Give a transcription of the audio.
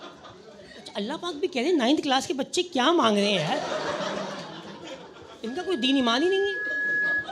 अल्लाह पाक भी कह रहे हैं नाइन्थ क्लास के बच्चे क्या मांग रहे हैं यार इनका कोई दीन ईमान ही नहीं है